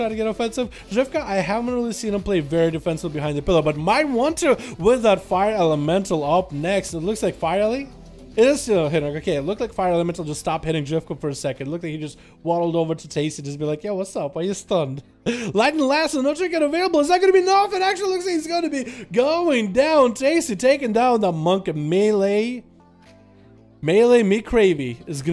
try to get offensive. Drifka, I haven't really seen him play very defensive behind the pillar, but might want to with that Fire Elemental up next. It looks like Fire Ellie it is still hitting. Okay, it looked like Fire Elemental just stopped hitting Drifka for a second. It looked like he just waddled over to Tasty, just be like, yo, what's up? Why are you stunned? Lightning Lasso, no trinket available. Is that going to be enough? It actually looks like he's going to be going down. Tasty taking down the Monk Melee. Melee Me Cravy is going